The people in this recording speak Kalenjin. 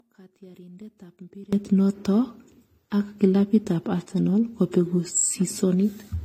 katyarindet ab mpiret noton ak kilapit ab Arsenal kopeku sisonit